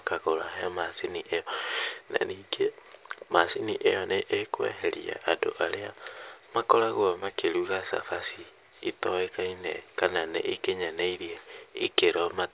makagũra he macini ĩyo. Ningĩ macini ĩyo nĩ ĩkweheria andũ arĩa makoragwo makĩruga cabaci itoĩkaine kana nĩ irĩ ikĩro